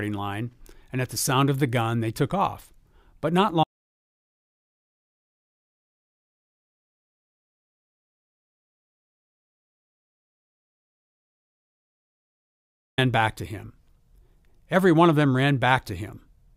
line, and at the sound of the gun, they took off. But not long ran back to him. Every one of them ran back to him.